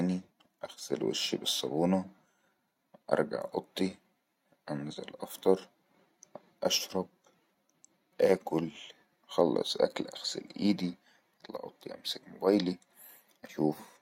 اخسل وشي بالصبونا ارجع اطي انزل افطر اشرب اكل خلص اكل اخسل ايدي اطلع اوطي امسك موبيلي اشوف